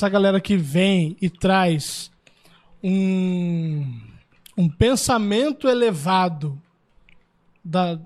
galera que vem e traz um, um pensamento elevado da